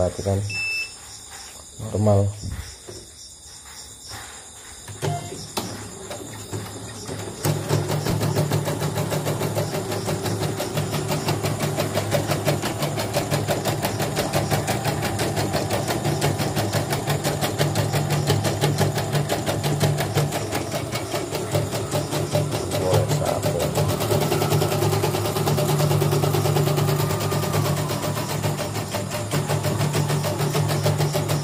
perhatikan normal